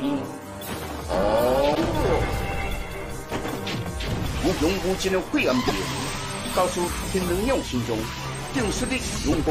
音，啊！我无無的晦暗力量，交出天鵝鸟心中，強勢的相逢，